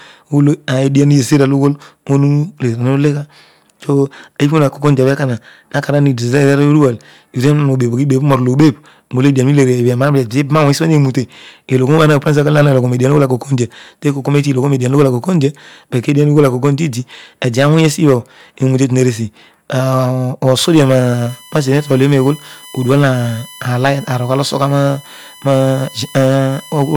unnitelligible morol obebl molo edian oblo ikeelpe enara, edilbarawory abho eabha te kool kua deedi elo quaraño median olo lushool akokoudia edeawony esibha ernute eruesi eedi osvidio tha solar or generator loghomie oghol o dual alight erigha to